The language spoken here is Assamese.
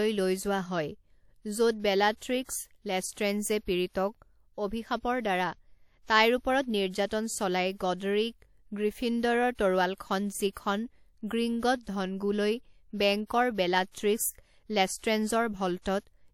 লৈ যোৱা হয় য’ত বেলাট্ৰিস্ক লেষ্ট্ৰেঞ্জে পীড়িতক অভিশাপৰদ্বাৰা তাইৰ ওপৰত নিৰ্যাতন চলাই গডৰিক গ্ৰীফিন্দৰৰ তৰোৱালখন যিখন গ্ৰীংগট ধনগুলৈ বেংকৰ বেলাট্ৰিস্ক লেষ্ট্ৰেঞ্জৰ ভ'ল্টত